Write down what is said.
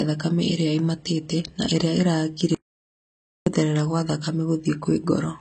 thakame ĩrĩa ĩmatĩte na ĩrĩa ĩrigagĩrĩria gũtherera gwa thakame gũthiĩ kwĩ ngoro